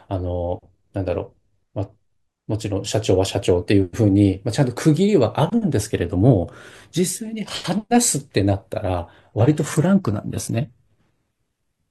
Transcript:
あの、なんだろう、まあ、もちろん社長は社長っていうふうに、まあ、ちゃんと区切りはあるんですけれども、実際に話すってなったら、割とフランクなんですね。